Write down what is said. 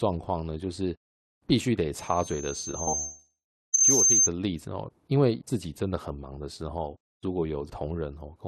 状况呢，就是。必须得插嘴的时候，举我自己的例子哦，因为自己真的很忙的时候，如果有同仁哦跟